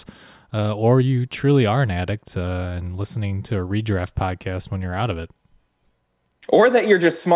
uh, or you truly are an addict uh, and listening to a redraft podcast when you're out of it. Or that you're just